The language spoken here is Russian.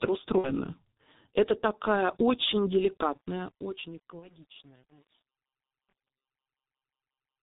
хитро устроена. Это такая очень деликатная, очень экологичная вещь, такое теплое зеркало, которое